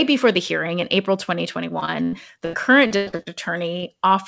before the hearing in April 2021, the current district attorney